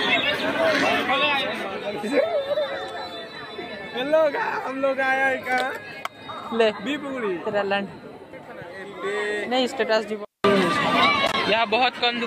हम लोग आया तेरा नहीं स्टेटस यहाँ बहुत कम